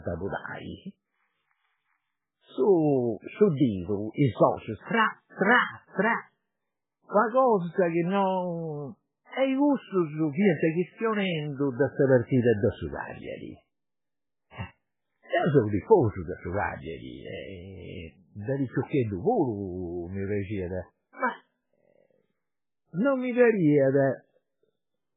de, su didu, is ossus, tra, tra, tra, una cosa chi non, e cussus fiant chistionendu de sa partida de su Cagliari. Deu seu u' tifosu de su Cagliari, de piciocheddu puru mi praxiat, ma non mi pariat